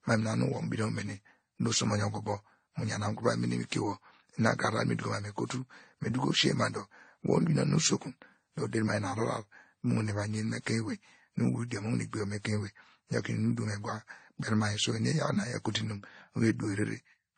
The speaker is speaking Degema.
mam ina inum nu abo mu ivom wor dor oso mo yanke wor abo mu yana mu kuru va mene inwikio wor ina kre ahrar nu mi duko mam mu mi kotu mi duko sie ma dor mu deri mam mu ina ahrar nu mu wane va yen mu ekein ewey nu uwu idiom owane gbije wor mu ekein ewey iyor kre inum me duko mam mgira kpev mai eni eyaw ina eya kotu inum dor edu rere